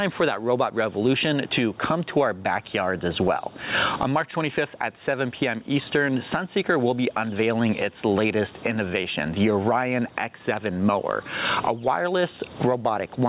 for that robot revolution to come to our backyards as well. On March 25th at 7 p.m. Eastern, Sunseeker will be unveiling its latest innovation, the Orion X7 mower, a wireless robotic